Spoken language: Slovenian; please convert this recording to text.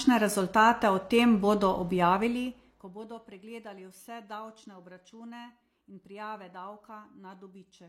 rezultate o tem bodo objavili, ko bodo pregledali vse davčne obračune in prijave davka na dobiček.